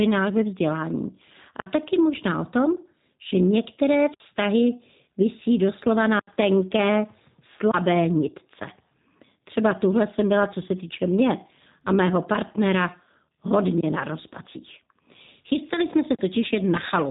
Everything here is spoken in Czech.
ve vzdělání. A taky možná o tom, že některé vztahy visí doslova na tenké, slabé nitce. Třeba tuhle jsem byla, co se týče mě a mého partnera, hodně na rozpacích. Chystali jsme se totiž jen na chalupu